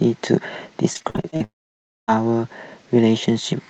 to describle power relations